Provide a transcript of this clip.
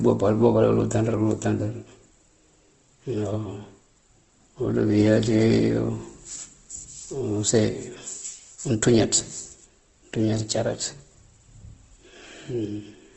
umboopal, umboopal okoo káluuntandër këëlutandër omëëya ţí use unţúuñas. Unţúuñas cáraţ.